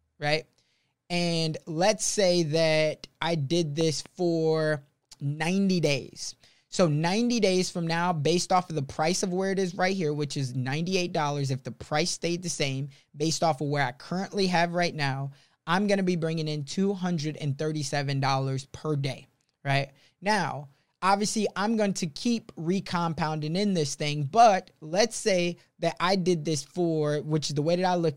right? And let's say that I did this for 90 days. So 90 days from now, based off of the price of where it is right here, which is $98, if the price stayed the same, based off of where I currently have right now, I'm going to be bringing in $237 per day, right? Now, obviously I'm going to keep recompounding in this thing, but let's say that I did this for, which is the way that I look